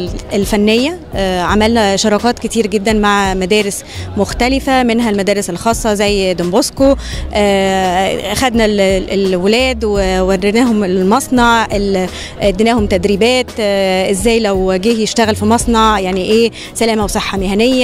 الفنية آه، عملنا شراكات كتير جدا مع مدارس مختلفة منها المدارس الخاصة زي دنبوسكو خدنا الولاد ووريناهم المصنع اديناهم تدريبات ازاي لو جه يشتغل في مصنع يعني ايه سلامة وصحة مهنية